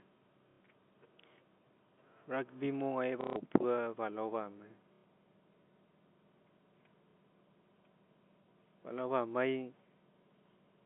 rugby mo gae faopua falao famai, falao famai